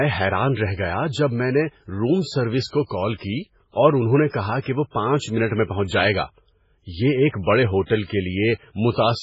حیران رہ گیا جب میں نے روم سروس کو کال کی اور انہوں نے کہا کہ وہ پانچ منٹ میں پہنچ جائے گا۔ یہ ایک بڑے ہوٹل کے لیے متاثر